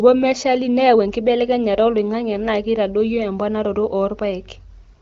nemeshal nayau enkibelekenyata olaing'ange naa keitadoyio emponaroto oorpaek.